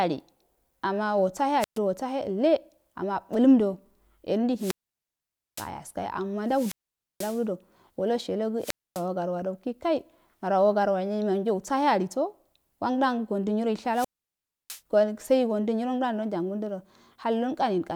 ali ana wasahali do walle amma alambo yelu ndei ayaskayo ama do walu washegga so gar wado ukigi kai mawaso garma enyo imaguyo arousahe also wangdang sondi nyinroushalogode kwa sai gon dui nyrrngodi njudund odo halloinkomi inkani